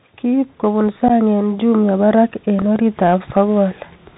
Kiib kobun sang eng Jumia barak eng oritab sokol